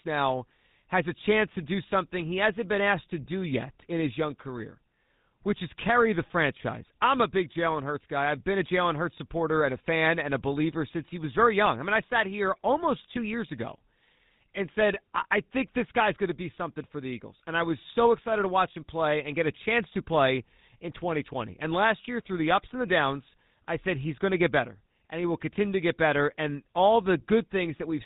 now has a chance to do something he hasn't been asked to do yet in his young career, which is carry the franchise. I'm a big Jalen Hurts guy. I've been a Jalen Hurts supporter and a fan and a believer since he was very young. I mean, I sat here almost two years ago and said, I, I think this guy's going to be something for the Eagles. And I was so excited to watch him play and get a chance to play in 2020. And last year, through the ups and the downs, I said, he's going to get better and he will continue to get better. And all the good things that we've